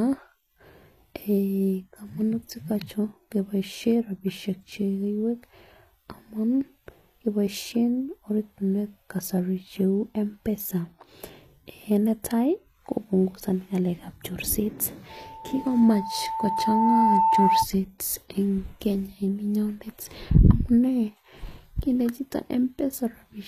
en komonutik ochon keboishen rabishek chekuket amun keboishen orani en kasari che M'PESA en netai kobunhusoni ngalekab chorset kikomavh kochanga chorset en Keny en olinyonet amunee nkinde chito MPESA rabishek